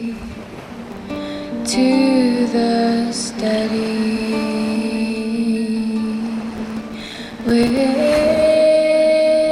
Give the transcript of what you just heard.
to.